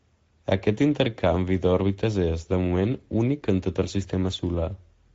Aquest intercanvi d'òrbites és, de moment, únic en tot el sistema solar.